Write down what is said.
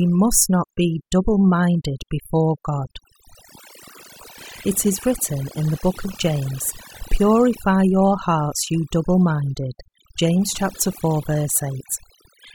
must not be double minded before God. It is written in the book of James, Purify your hearts, you double minded. James chapter 4, verse 8.